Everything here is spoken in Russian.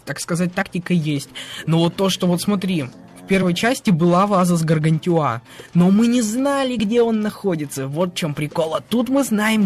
так сказать, тактика есть. Но вот то, что вот смотри, в первой части была ваза с Гаргантюа, но мы не знали, где он находится. Вот в чем прикол. А тут мы знаем,